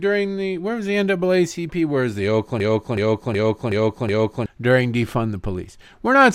during the? Where was the NAACP? Where is the Oakland During defund the police. We're not